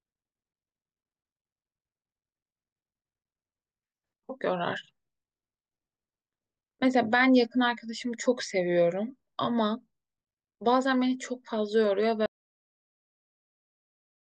çok yorar. Mesela ben yakın arkadaşımı çok seviyorum ama bazen beni çok fazla yoruyor ve